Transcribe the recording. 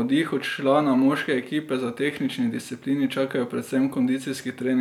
oddihu člana moške ekipe za tehnični disciplini čakajo predvsem kondicijski